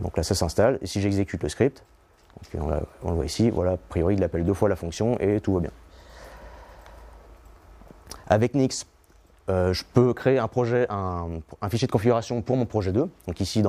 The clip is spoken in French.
donc là, ça s'installe. Et si j'exécute le script, on, on, le voit ici, voilà, a priori, il appelle deux fois la fonction et tout va bien. Avec Nix, euh, je peux créer un, projet, un, fichier de configuration pour mon projet 2. Donc ici, dans